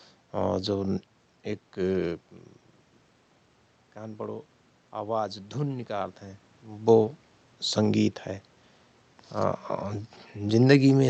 जौन एक उम कहनपणो आवाज धुन निकारत हयं बो संगित हय । जिन्दगिमे